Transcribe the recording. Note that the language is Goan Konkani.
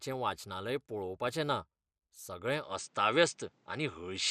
वाचनालय पळोवपाचें ना, सगळें अस्ताव्यस्त आनी हळशीक!